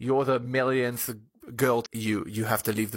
"You're the millionth girl you you have to leave the